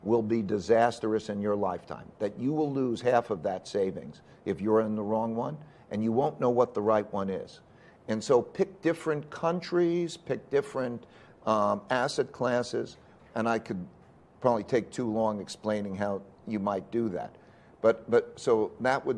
will be disastrous in your lifetime. That you will lose half of that savings if you're in the wrong one, and you won't know what the right one is. And so pick different countries, pick different um, asset classes, and I could probably take too long explaining how you might do that. But, but so that would